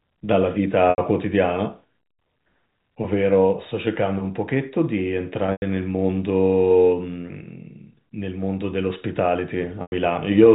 dalla vita quotidiana, ovvero sto cercando un pochetto di entrare nel mondo, mm, nel mondo dell'hospitality a Milano. Io